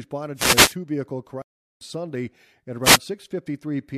responded to a two-vehicle crash Sunday at around 6:53 p.m.